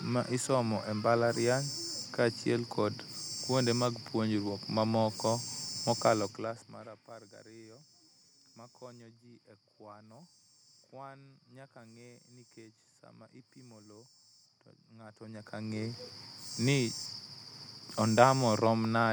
ma isomo e mbalarany kaachiel kod kuonde puonjruok mamoko mokalo klas mar apar gariyo makonyoji e kwano. Kwan nyaka ng'e nikech sama ipimo lowo to ng'ato nyaka ng'e ni ondamo rom